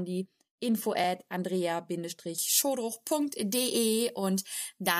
die info at andrea-schodruch.de und dann